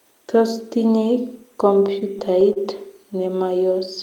Tos tinyei kompyutait nemayos?